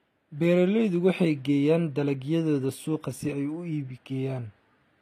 Beeraleydu waxay geeyaan dalagyadooda suuqa si ay u iibgeeyaan.